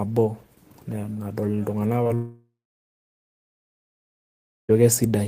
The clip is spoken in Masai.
nabo nadol iltunganak apa keisidai.